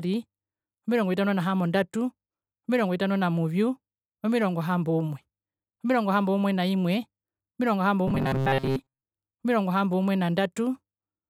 omirongo vitano na hambondatu, omirongo vitano na muyu, omirongo hamboumwe, omirongo hamboumwe na imwe, omirongo hamboumwe nambari, omirongo hamboumwe nandatu,